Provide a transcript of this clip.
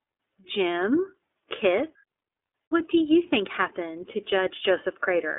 Jim, Kit, what do you think happened to Judge Joseph Crater?